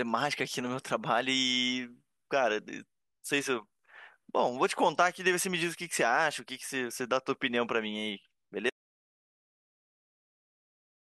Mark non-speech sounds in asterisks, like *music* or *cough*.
problemática aqui no meu *laughs* trabalho e, cara, de- não sei se eu... Bom, vou te contar aqui, daí você me diz o que que você acha, o que que você, você dá a tua opinião pra mim aí, beleza?